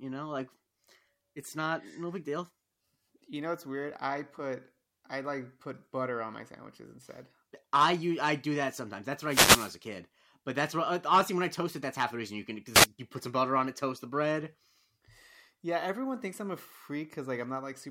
You know, like it's not no big deal. You know, it's weird. I put I like put butter on my sandwiches instead. I you I do that sometimes. That's what I used to do when I was a kid. But that's what honestly, when I toast it, that's half the reason you can because you put some butter on it, toast the bread. Yeah, everyone thinks I'm a freak because like I'm not like super